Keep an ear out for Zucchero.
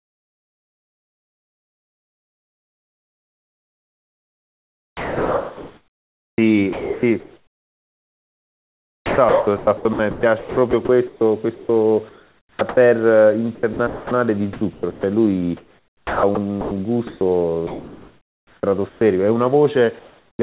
esatto. Sì, eh, sì. Esatto, esatto, a me piace proprio questo, questo saper eh, internazionale di Zucchero, cioè lui ha un un gusto stratosferico, è una voce